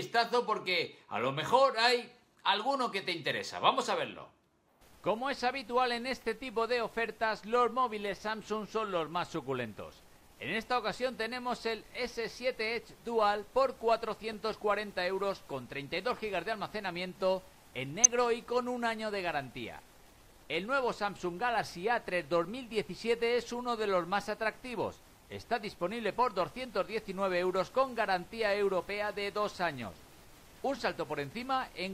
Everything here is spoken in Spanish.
vistazo porque a lo mejor hay alguno que te interesa. Vamos a verlo. Como es habitual en este tipo de ofertas, los móviles Samsung son los más suculentos. En esta ocasión tenemos el S7 Edge Dual por 440 euros con 32 GB de almacenamiento en negro y con un año de garantía. El nuevo Samsung Galaxy A3 2017 es uno de los más atractivos. Está disponible por 219 euros con garantía europea de dos años. Un salto por encima